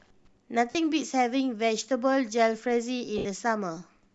nothing beats having Vegetable Jalfrezi the summer